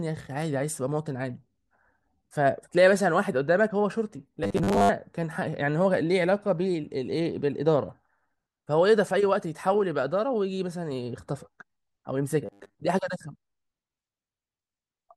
يا اخي عادي عايز تبقى مواطن عادي فتلاقي مثلا واحد قدامك هو شرطي لكن هو كان ح... يعني هو ليه علاقه بالايه بالاداره فهو يقدر في اي وقت يتحول يبقى اداره ويجي مثلا يخطفك او يمسكك دي حاجه رخمه